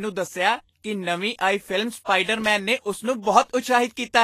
ਦੱਸਿਆ ਕਿ ਨਵੀਂ ਆਈ ਫ਼ਿਲਮ ਸਪਾਈਡਰਮੈਨ ਨੇ ਉਸ ਨੂੰ ਬਹੁਤ ਉਤਸ਼ਾਹਿਤ ਕੀਤਾ